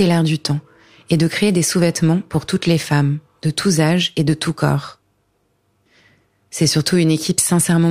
l'air du temps et de créer des sous-vêtements pour toutes les femmes, de tous âges et de tout corps. C'est surtout une équipe sincèrement